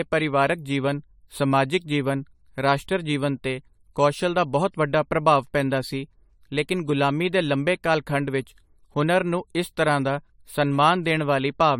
ਪਰਿਵਾਰਕ ਜੀਵਨ, ਸਮਾਜਿਕ ਜੀਵਨ, ਰਾਸ਼ਟਰ ਜੀਵਨ ਤੇ ਕੌਸ਼ਲ ਦਾ ਬਹੁਤ ਵੱਡਾ ਪ੍ਰਭਾਵ ਪੈਂਦਾ ਸੀ, ਲੇਕੀਨ ਗ਼ੁਲਾਮੀ ਦੇ ਲੰਬੇ ਕਾਲਖੰਡ ਵਿੱਚ ਹੁਨਰ ਨੂੰ ਇਸ ਤਰ੍ਹਾਂ ਦਾ ਸਨਮਾਨ ਦੇਣ ਵਾਲੀ ਭਾਵਨਾ